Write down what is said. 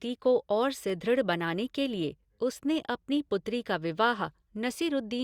को और सुदृढ़ बनाने के लिए उसने अपनी पुत्री का विवाह नसीरूद्दीन